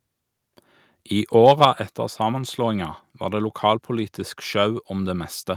I åra etter samanslåinga var det lokalpolitisk sjau om det meste.